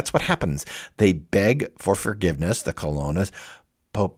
that's what happens. They beg for forgiveness, the Colonnas. Pope